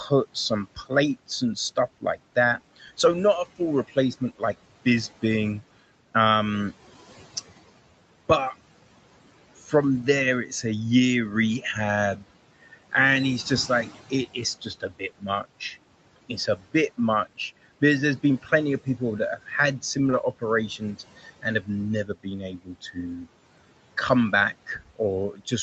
put some plates and stuff like that. So, not a full replacement like Bisping. Um, but from there, it's a year rehab and he's just like it, it's just a bit much it's a bit much because there's been plenty of people that have had similar operations and have never been able to come back or just